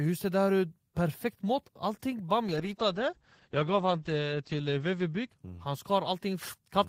hur ser det här ut? Perfekt mått, allting, bam jag ritade. Jag gav han till, till VV Bygg, mm. han skar allting